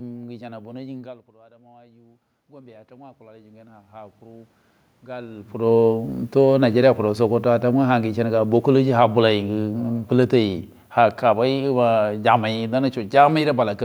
ngə yəcenə ga bonoji ngə gal fudo adamawa rə gombeyan attaw, kuru gal nigeria fudo sokoto attau gyen ha ngwə yəcənəga bokuloji ha bolay ngə bəlatay kabay amay danaco jamay gərə bala kami